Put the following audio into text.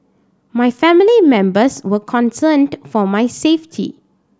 my family members were concerned for my safety